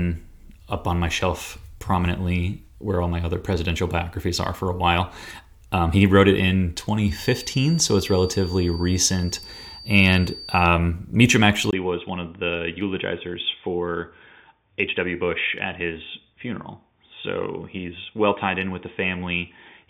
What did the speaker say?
up on my shelf prominently where all my other presidential biographies are for a while. Um, he wrote it in 2015, so it's relatively recent. And um, Meacham actually was one of the eulogizers for H.W. Bush at his funeral. So he's well tied in with the family.